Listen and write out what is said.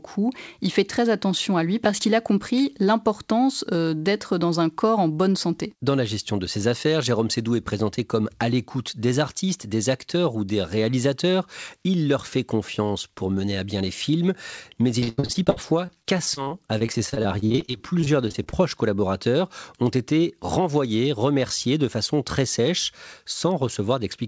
beaucoup, il fait très attention à lui parce qu'il a compris l'importance euh, d'être dans un corps en bonne santé. Dans la gestion de ses affaires, Jérôme Sédou est présenté comme à l'écoute des artistes, des acteurs ou des réalisateurs. Il leur fait confiance pour mener à bien les films, mais il est aussi parfois cassant avec ses salariés et plusieurs de ses proches collaborateurs ont été renvoyés, remerciés de façon très sèche, sans recevoir d'explication.